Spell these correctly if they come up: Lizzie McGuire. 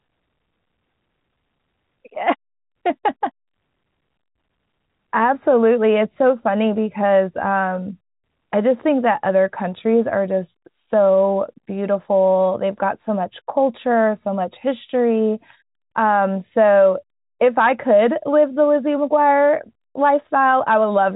Yeah. Absolutely. It's so funny because um I just think that other countries are just so beautiful. They've got so much culture, so much history. Um, so if I could live the Lizzie McGuire lifestyle, I would love